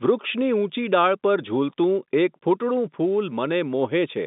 વૃક્ષની ઊંચી ડાળ ઉપર ઝૂલતું, એક ફૂટડું ફૂલ મને મોહે છે.